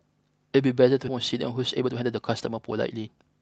it'll be better to more senior who's able to handle the customer politely